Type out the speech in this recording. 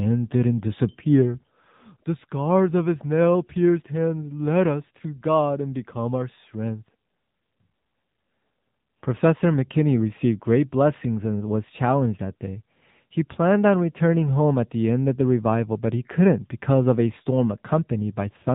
hands didn't disappear. The scars of his nail pierced hands led us to God and become our strength. Professor McKinney received great blessings and was challenged that day. He planned on returning home at the end of the revival, but he couldn't because of a storm accompanied by thunder